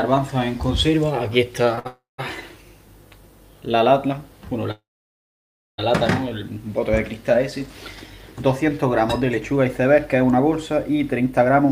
garbanzos en conserva. Aquí está la lata, bueno, la lata, ¿no? El bote de cristal ese. 200 gramos de lechuga y iceberg, que es una bolsa, y 30 gramos